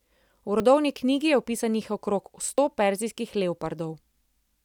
V rodovni knjigi je vpisanih okrog sto perzijskih leopardov.